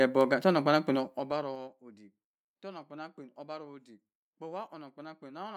bogha toh oheng kpenang kpen abaro uchk kpowa oneng kpenang